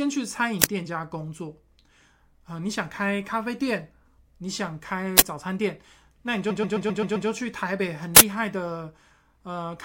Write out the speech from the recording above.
去餐饮店家工作，啊，你想开咖啡店，你想开早餐店，那你就去台北很厉害的，呃，咖